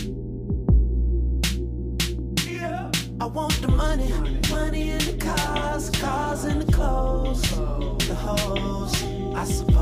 I want the money, money in the cars, cars in the clothes, the hoes, I